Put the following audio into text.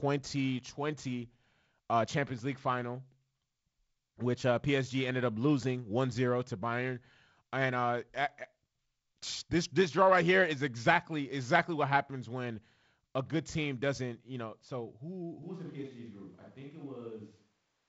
2020 uh, Champions League final which uh, PSG ended up losing 1-0 to Bayern. And uh, this this draw right here is exactly exactly what happens when a good team doesn't, you know. So who who's in PSG's group? I think it was